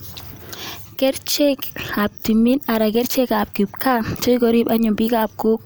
Kerichek kab tumin anan kerichekab kipkaa chekirib anyuun bikab